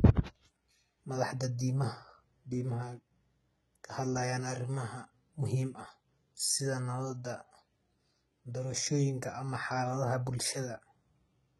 madaxda dimaha kahadlayan sitha nawada ama xaladoyin